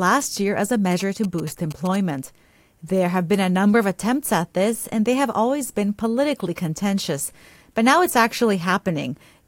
last year as a measure to boost employment. There have been a number of attempts at this, and they have always been politically contentious. But now it's actually happening.